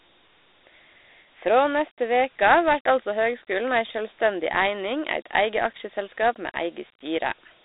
Frå neste veke av vert altså høgskulen ei sjølvstendig eining, eit eige aksjeselskap med eige styre.